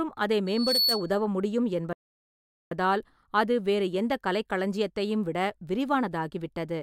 அதை மேம்படுத்த உதவ முடியும் என்பதால், அது வேறு எந்த கலைக்களஞ்சியத்தையும் விட விரிவானதாகிவிட்டது.